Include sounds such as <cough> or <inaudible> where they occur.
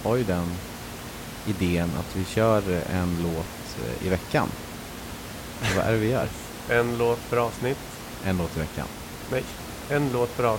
har ju den idén att vi kör en låt eh, i veckan. Vad är det vi gör? <laughs> en låt per avsnitt. En låt i veckan. Nej, en låt per